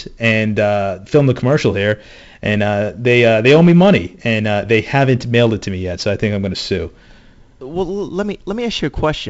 and uh, filmed the commercial here, and uh, they uh, they owe me money, and uh, they haven't mailed it to me yet, so I think I'm going to sue well, let me let me ask you a question.